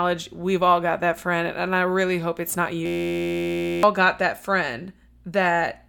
acknowledge we've all got that friend, and I really hope it's not you, all got that friend that